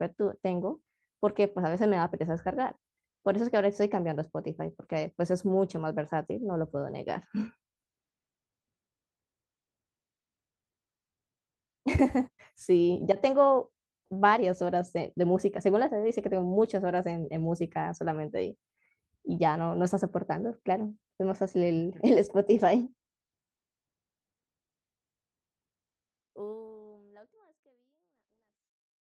tu- tengo, porque pues a veces me da pereza descargar. Por eso es que ahora estoy cambiando a Spotify, porque pues es mucho más versátil, no lo puedo negar. Sí, ya tengo varias horas de, de música. Según la CD dice que tengo muchas horas en, en música solamente ahí. y ya no, no está soportando, claro. Es más fácil el, el Spotify. Um, la última vez que vi, una- unas